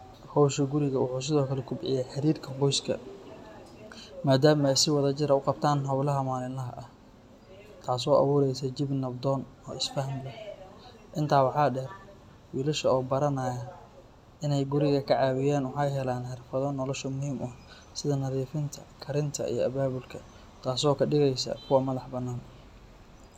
howsha guriga wuxuu sidoo kale kobciyaa xiriirka qoyska, maadaama ay si wadajir ah u qabtaan hawlaha maalinlaha ah, taas oo abuureysa jawi nabdoon oo isfaham leh. Intaa waxaa dheer, wiilasha oo baranaya in ay guriga ka caawiyaan waxay helayaan xirfado nolosha muhiim u ah, sida nadiifinta, karinta, iyo abaabulka, taas oo ka dhigaysa kuwo madax-bannaan.